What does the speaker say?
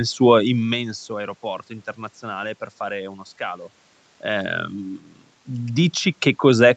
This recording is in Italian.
suo immenso aeroporto internazionale per fare uno scalo. Ehm, dici che cos'è